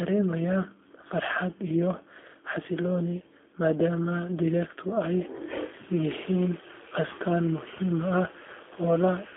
dareemayaa farxad iyo xasillooni, maadaama digaaggu ay yihiin astaan muhim ah oo la